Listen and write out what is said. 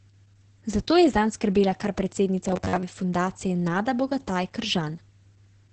Zato je zanj skrbela kar predsednica uprave fundacije Nada Bogataj Kržan.